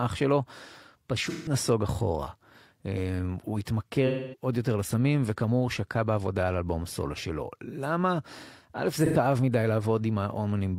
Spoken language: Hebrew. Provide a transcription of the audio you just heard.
אח שלו פשוט נסוג אחורה. אה, הוא התמכר עוד יותר לסמים, וכאמור שקע בעבודה על אלבום סולו שלו. למה? א', זה כאב מדי לעבוד עם האומנים